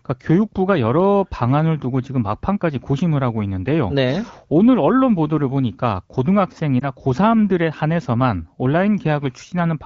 그러니까 교육부가 여러 방안을 두고 지금 막판까지 고심을 하고 있는데요. 네. 오늘 언론 보도를 보니까 고등학생이나 고3들에 한해서만 온라인 계약을 추진하는